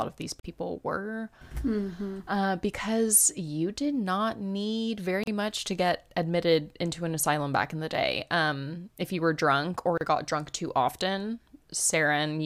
of these people were, mm-hmm. uh, because you did not need very much to get admitted into an asylum back in the day. Um, if you were drunk or got drunk too often, Sarah and